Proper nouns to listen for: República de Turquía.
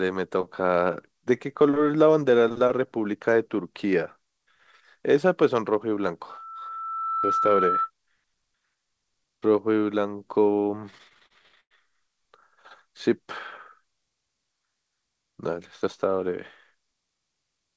me toca. ¿De qué color es la bandera de la República de Turquía? Esa pues son rojo y blanco. Esta está breve. Rojo y blanco. Sí, dale, esta está breve.